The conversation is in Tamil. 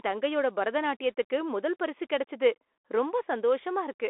தங்கையோட பரதநாட்டியத்துக்கு முதல் பரிசு கெடச்சுது, ரொம்ப சந்தோஷமா இருக்கு.